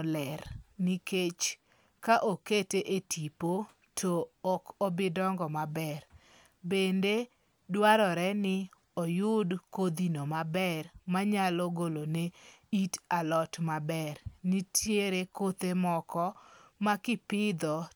ler. Nikech ka okete e tipo, to ok obi dongo maber. Bende dwarore ni oyud kodhi no maber manyalo golone it alot maber. Nitiere kothe moko makipidho